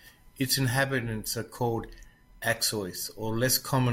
Its inhabitants are called "Aixois" or, less commonly,